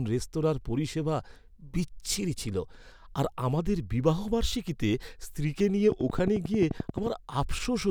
রেস্তোরাঁর পরিষেবা বিচ্ছিরি ছিল, আর আমাদের বিবাহবার্ষীকিতে স্ত্রীকে নিয়ে ওখানে গিয়ে আমার আফশোস